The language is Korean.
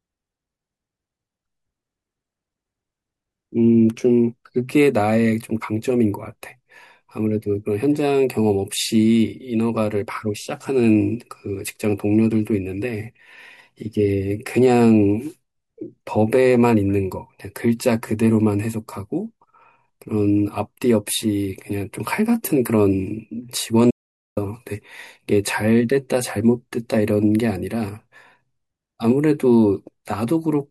음, 좀 그게 나의 좀 강점인 것 같아. 아무래도 그런 현장 경험 없이 인허가를 바로 시작하는 그 직장 동료들도 있는데 이게 그냥 법에만 있는 거, 그냥 글자 그대로만 해석하고 그런 앞뒤 없이 그냥 좀 칼 같은 그런 직원들이 있어. 근데 이게 잘 됐다, 잘못됐다 이런 게 아니라 아무래도 나도